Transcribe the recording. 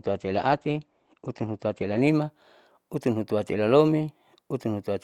utunhutuatiela ati, utunhutuatiela nima, utunhutuatiela lomi, utunhutuatiela